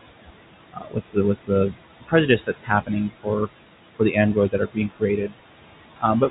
uh what's the what's the prejudice that's happening for for the androids that are being created. Um, but